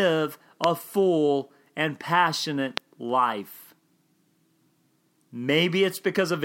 live a full and passionate life. Maybe it's because of